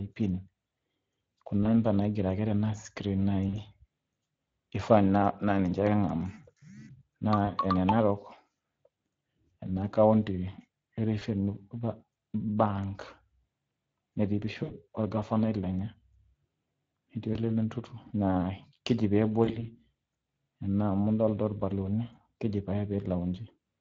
pin, kuna amba ake naaji naigero tena screen naai ifaa naa nince ake ing'amu. naa ene narok ena kaunti e refenue bank netii empisha olgafanai lenye amu adolta ole ntuntu, keji pae pee iloonji.